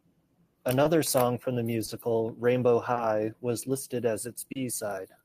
Another song from the musical, "Rainbow High", was listed as its B-side.